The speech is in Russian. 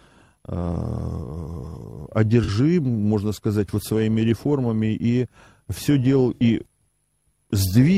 а, одержим, можно сказать, вот своими реформами и все делал и сдвинул